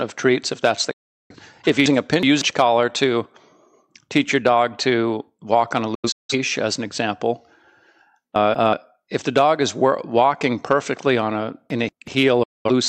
of treats if that's the If you're using a pinch collar to teach your dog to walk on a loose leash, as an example, uh, if the dog is wor- walking perfectly on a in a heel loose